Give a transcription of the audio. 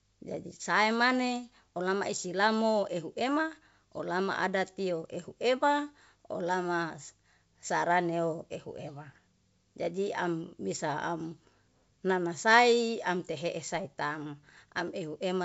jaji saemane olama isilamo ehuema oalama adtio ehuema, olama saranieu ehuema. Jaji am mesa am nanasai amtehee saitang. Am ehuema